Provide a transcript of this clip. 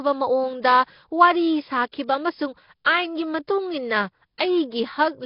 ꯃꯑꯣꯡꯗ ꯋꯥꯔꯤ ꯁꯥꯈꯤꯕ ꯑꯃꯁꯨꯡ ꯑꯥꯏꯟꯒꯤ ꯃꯇꯨꯡ ꯏꯟꯅ ꯑꯩꯒꯤ ꯍꯛ